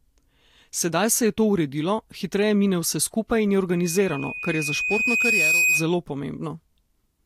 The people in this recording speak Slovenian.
Sedaj se je to uredilo, hitreje mine vse skupaj in je organizirano, kar je za športno kariero zelo pomembno.